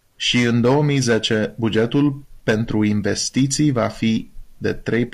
Și în două mii zece, bugetul pentru investiții va fi de trei